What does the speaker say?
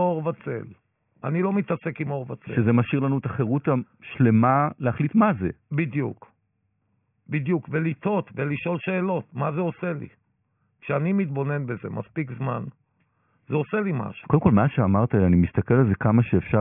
אור וצל. אני לא מתעסק עם אור וצל. שזה משאיר לנו את החירות השלמה להחליט מה זה. בדיוק. בדיוק, ולטעות ולשאול שאלות, מה זה עושה לי? כשאני מתבונן בזה מספיק זמן, זה עושה לי משהו. קודם כל, מה שאמרת, אני מסתכל על זה כמה שאפשר